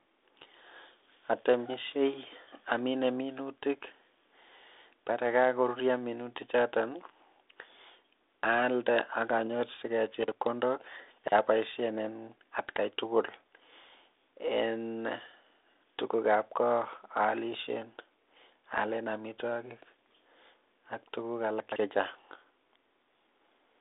Atemishei, amine minutik. Borei kakorurio minutichotok, aalde ak anyorjigei chepkondok che aboishen en atgai tugul, en tugukab ko, aalishen aale amitwogik ak tuguk alak chechang.